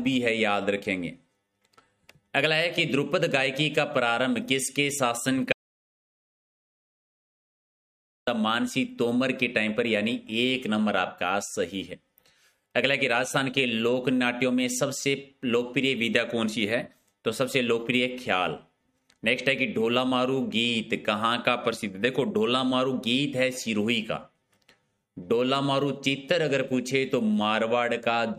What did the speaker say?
भी है याद रखेंगे अगला है कि द्रुपद गायकी का प्रारंभ किसके शासन मानसी तोमर के टाइम पर यानी एक नंबर आपका सही है अगला है कि राजस्थान के लोक नाट्यों में सबसे लोकप्रिय विधा कौन सी है तो सबसे लोकप्रिय ख्याल नेक्स्ट है कि ढोला मारू गीत कहाँ का प्रसिद्ध देखो ढोला मारू गीत है सिरोही का डोला मारू चित्तर अगर पूछे तो मारवाड़ का